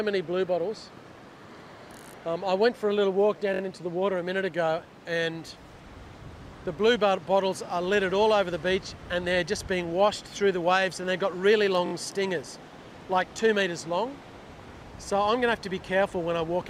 many blue bottles. Um, I went for a little walk down into the water a minute ago and the blue bottles are littered all over the beach and they're just being washed through the waves and they've got really long stingers, like two meters long so I'm going to have to be careful when I walk